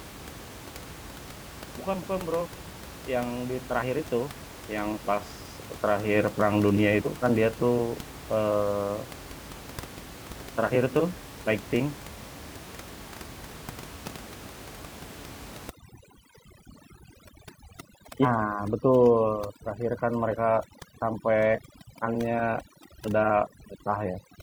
Bukan bukan bro, yang di terakhir itu, yang pas terakhir Perang Dunia itu kan dia tuh eh, terakhir tuh lighting. betul. Terakhir kan mereka sampai kannya udah pecah ya.